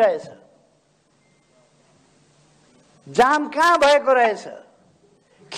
रहेछ जाम कहाँ भएको रहेछ